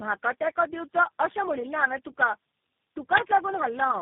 म्हाका तेंको दिवचो अशें म्हणिल्लें हांवें तुका! तुकाच लागून हारलों हांव!